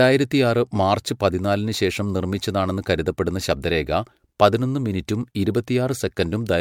രണ്ടായിരത്തിയാറ് മാർച്ച് പതിനാലിന് ശേഷം നിർമ്മിച്ചതാണെന്ന് കരുതപ്പെടുന്ന ശബ്ദരേഖ പതിനൊന്ന് മിനിറ്റും ഇരുപത്തിയാറ് സെക്കൻഡും